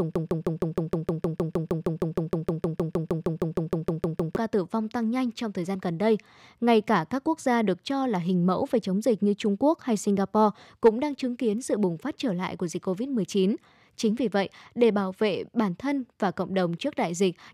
chủng ca tử vong tăng nhanh trong thời gian gần đây. Ngay cả các quốc gia được cho là hình mẫu về chống dịch như Trung Quốc hay Singapore cũng đang chứng kiến sự bùng phát trở lại của dịch COVID-19. Chính vì vậy, để bảo vệ bản thân và cộng đồng trước đại dịch,